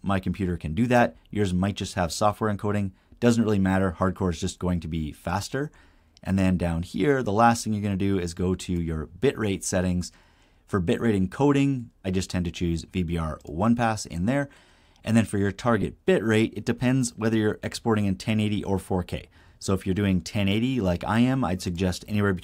my computer can do that. Yours might just have software encoding. Doesn't really matter. Hardcore is just going to be faster. And then down here, the last thing you're gonna do is go to your bitrate settings. For bitrate encoding, I just tend to choose VBR one pass in there. And then for your target bitrate, it depends whether you're exporting in 1080 or 4K. So if you're doing 1080 like I am, I'd suggest anywhere